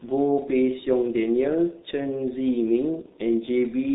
Goh Pei Siong Daniel Chen Zhiming and J B